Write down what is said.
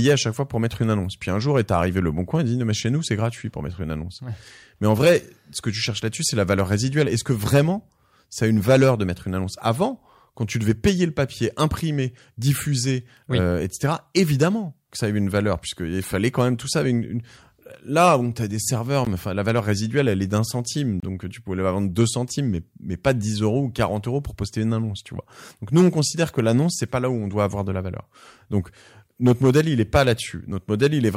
à chaque fois pour mettre une annonce. Puis un jour est arrivé le Bon Coin et dit mais chez nous c'est gratuit pour mettre une annonce. Mais en vrai, ce que tu cherches là-dessus, c'est la valeur résiduelle. Est-ce que vraiment ça a une valeur de mettre une annonce avant quand tu devais payer le papier, imprimer, diffuser, euh, etc., évidemment que ça avait une valeur, puisqu'il fallait quand même tout ça avec une, tu as des serveurs, la valeur résiduelle, elle est d'un centime. Donc, tu pouvais la vendre deux centimes, mais, mais pas 10 euros ou 40 euros pour poster une annonce, tu vois. Donc, nous, on considère que l'annonce, c'est pas là où on doit avoir de la valeur. Donc, notre modèle, il n'est pas là-dessus. Notre modèle, il est